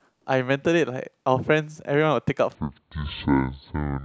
I invented it like our friend everyone will take out fifty cents then we